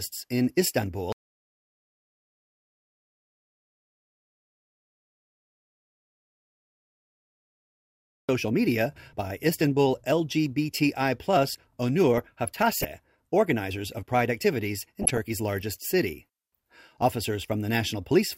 in Istanbul social media by Istanbul LGBTI plus Onur Haftası, organizers of Pride activities in Turkey's largest city. Officers from the National Police